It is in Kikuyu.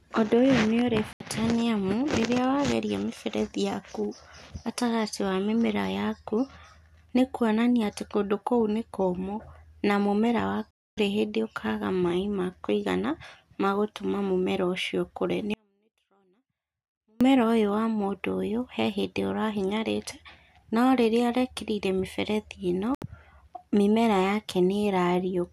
Ũndũ ũyũ nĩ ũrĩ bata nĩ amu rĩrĩa wageria mĩberethi yaku gatagatĩ wa mĩmera yaku nĩ kuonania atĩ kũndũ kũu nĩ kũmũ na mũmera waku gũtirĩ hĩndĩ ũkaga maaĩ ma kũigana magũtũma mũmera ucio ũkũre nĩ mũmera ũyũ wa mũndũ ũyũ harĩ hĩndĩ ũrahinyarĩte no rĩrĩa arekĩrire mĩberethi ĩno mĩmera yake nĩ ĩrariũka